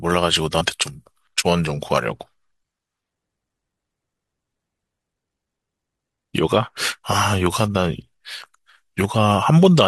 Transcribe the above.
몰라가지고 나한테 좀 조언 좀 구하려고. 요가? 아, 요가, 나 요가 한 번도